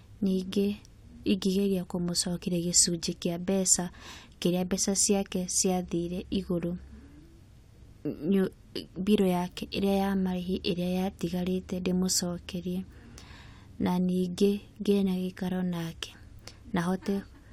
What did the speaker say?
Ningĩ ingĩgeria kũmũcokeria gĩcunjĩ kĩa mbeca kĩrĩa mbeca ciake ciathire igũrũ, bilu yake ĩrĩa ya marĩhi ĩrĩa yatigarĩte ndĩmũcokerie. Na ningĩ ngĩe na gĩikaro nake na hote